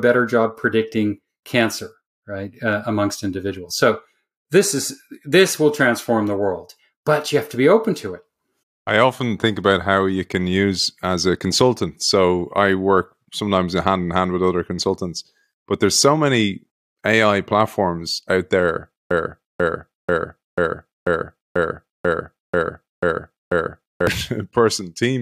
better job predicting cancer, right, uh, amongst individuals. So this is this will transform the world, but you have to be open to it. I often think about how you can use as a consultant. So I work sometimes hand in hand with other consultants, but there's so many AI platforms out there 200 person team